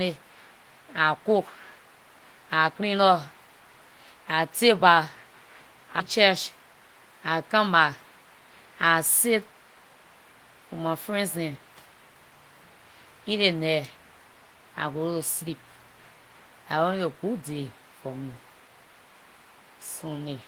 I cook, I clean up, I take bath, I church, I come back, I sit with my friends dem. In the night, I go to sleep. Dah one of the good day for me, sunday.